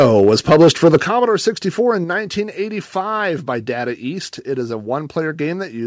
was published for the Commodore 64 in 1985 by Data East. It is a one player game that